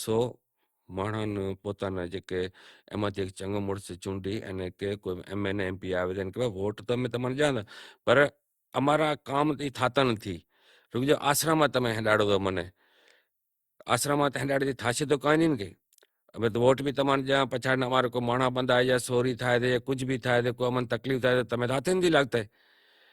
مانڑاں ناں پوتاں نیں جیکا اماں نو چنگو مڑس چونڈی جیکو ایم این اے ایم پی اے آوے سے تو ووٹ تو تماں ناں ڈیاں تا پر اماں را کام جی تھاتا نہیں، رگو تمیں آسراں ماں ہلاڑو تا منیں آسراں ماں تو کائیں تھاتو